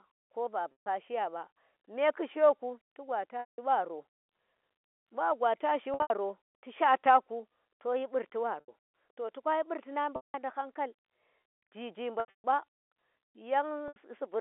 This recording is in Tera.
ko baba ka shiya ba me kyi shiyoku, tu gwa tashi baro bu wa gwa tashi baro ti shaata ku, toyi burti waro to kayi burtinnang bu gwadi hankal, ji jimba si ba nyan siburti